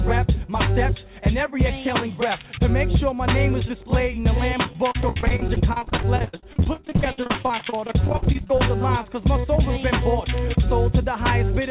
rep my steps and every exhaling breath to make sure my name is displayed in the Lamb's book arranged in cosmic letters put together in fine thought across these golden lines cause my soul has been bought sold to the highest bidder